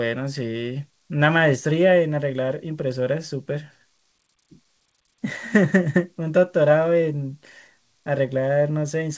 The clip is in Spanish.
bueno, sí, una maestría en arreglar impresoras, súper. Un doctorado en arreglar, no sé,